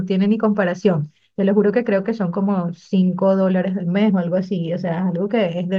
tiene ni comparación. Te lo juro que creo que son como 5 dólares al mes o algo así, o sea, es algo que es de